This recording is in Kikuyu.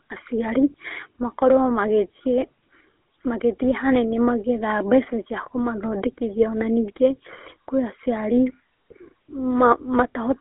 aciari makorwo magĩthiĩ hanene magĩetha mbeca cia kũmathondekithia , ona ningĩ kwi aciari matahotaga